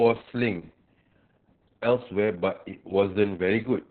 Sling elsewhere but it wasn't very good